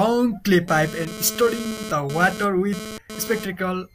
long clay pipe and studying the water with spectacled